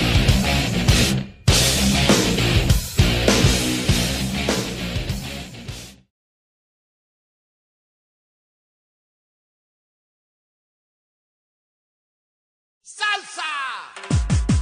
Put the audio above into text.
salsa.